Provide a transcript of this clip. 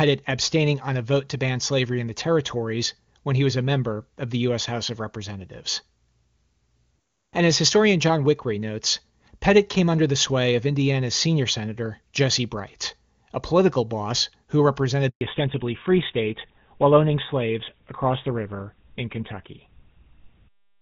Pettit abstaining on a vote to ban slavery in the territories when he was a member of the U.S. House of Representatives. And as historian John Wickery notes, Pettit came under the sway of Indiana's senior senator, Jesse Bright, a political boss who represented ostensibly free state while owning slaves across the river in Kentucky.